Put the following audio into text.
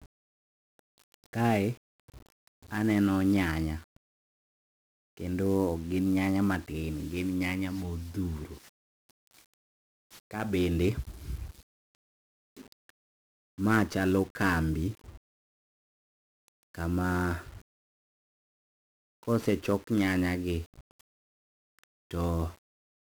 Kae aneno nyanya kendo ok gin nyanya matin gin nyanya modhuro. Kabende ma chalo kambi kama kosechok nyanyagi too